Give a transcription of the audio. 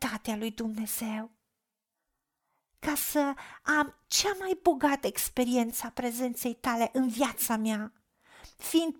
lui Dumnezeu. Ca să am cea mai bogată experiență a prezenței tale în viața mea, fiind